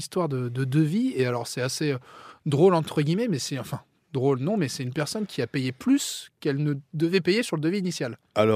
histoire de, devis. Et alors, c'est assez euh, drôle, entre guillemets, mais c'est enfin drôle, non, mais c'est une personne qui a payé plus qu'elle ne devait payer sur le devis initial. Alors,